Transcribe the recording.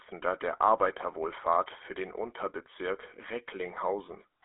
der Arbeiterwohlfahrt für den Unterbezirk Recklinghausen.